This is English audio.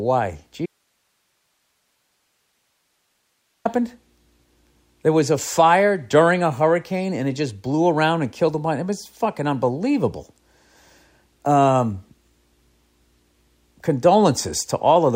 Hawaii. Jesus happened? There was a fire during a hurricane and it just blew around and killed a bunch. It was fucking unbelievable. Um, condolences to all of